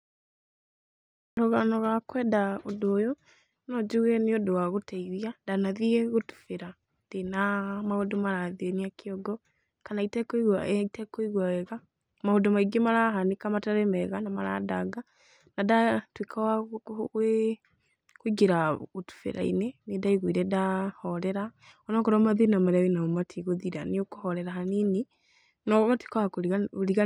Karũgano ga kwenda ũndũ ũyũ, no njuge nĩ ũndũ wa gũteithia. Ndanathiĩ gũtubĩra ndĩna maũndũ marathĩnia kĩongo, kana itekũigua ĩĩ ĩtekũigua wega, maũndũ maingĩ marahanĩka matarĩ mega na marandanga. Na ndatuĩka wa kũingĩra gũtubĩra-inĩ, nĩ ndaiguire ndahorera. Onokorwo mathĩna marĩa wĩnamo matigũthĩra , nĩ ũkũhorera hanini, na ũgatuĩka wa kũriganĩrwo